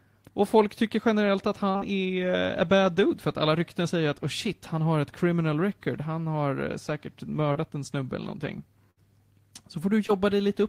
Och folk tycker generellt att han är eh, a bad dude för att alla rykten säger att oh shit, han har ett criminal record, han har eh, säkert mördat en snubbe eller någonting. Så får du jobba dig lite upp